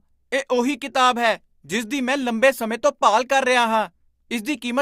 ਇਹ ਉਹੀ ਕਿਤਾਬ ਹੈ ਜਿਸ ਦੀ ਮੈਂ ਲੰਬੇ ਸਮੇਂ ਤੋਂ ਭਾਲ ਕਰ ਰਿਹਾ ਹਾਂ। ਇਸ ਦੀ ਕੀਮਤ